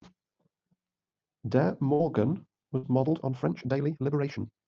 "De Morgen" was modelled on French daily "Liberation".